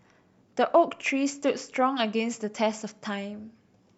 the oak tree stood strong against the test of time